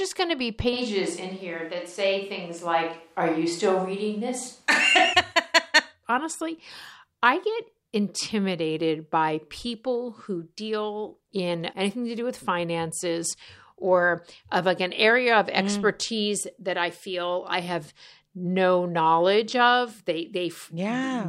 just going to be pages in here that say things like, are you still reading this? Honestly, I get intimidated by people who deal in anything to do with finances or of like an area of mm. expertise mm. that I feel I have no knowledge of. They they yeah.